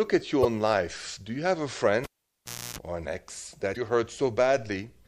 look at your own life, do you have a friend or an ex that you hurt so badly